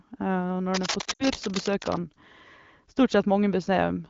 Og når en er på tur, så besøker en stort sett mange museum.